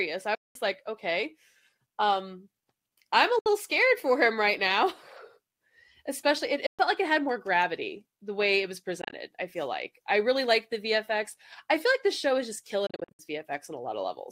I just like, okay, um, I'm a little scared for him right now. Especially, it, felt like it had more gravity the way it was presented. I feel like I really liked the VFX. I feel like the show is just killing it with its VFX on a lot of levels.